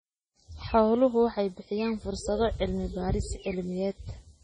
Xooluhu waxay bixiyaan fursado cilmi-baadhis cilmiyeed.